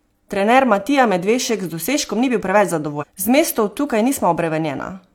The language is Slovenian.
Trener Matija Medvešek z dosežkom ni bil preveč zadovoljen: "Z mestom tukaj nisva obremenjena.